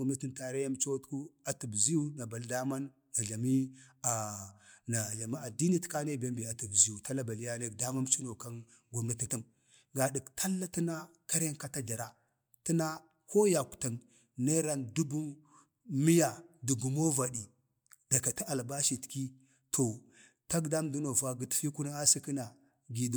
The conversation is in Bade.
gomnatək taraiyyamcotku atu əbzəyu na ba daman na jləmə addinitkane bem be əbzəyu tala gadak tlla təna kareu kata jləra təna ko yaktan neran dəbə miya dək gumo vadi, da kato albashitki, to tadgadamdəno fa gətfi kunən asəkə na gi dən